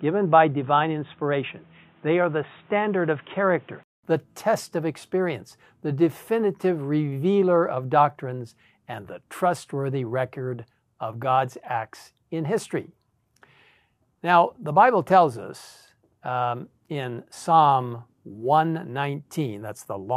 given by divine inspiration. They are the standard of character, the test of experience, the definitive revealer of doctrines and the trustworthy record of God's acts in history. Now, the Bible tells us um, in Psalm 119, that's the